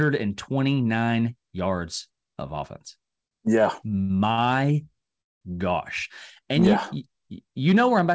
729 yards of offense. Yeah. My gosh. And yeah. you, you know where I'm about